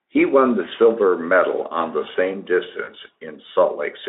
He won the silver medal on that same distance in Salt Lake